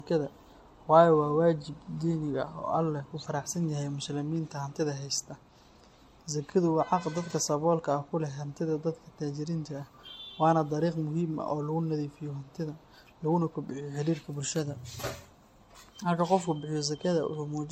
zakada waayo waa waajib diiniga ah oo Alle ku faray muslimiinta hantida haysta. Zakadu waa xaq dadka saboolka ah ku leh hantida dadka taajiriinta ah, waana dariiq muhiim ah oo lagu nadiifiyo hantida, laguna kobciyo xiriirka bulshada. Marka qofku bixiyo zakada, wuxuu